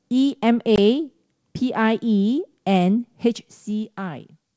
E M A P I E and H C I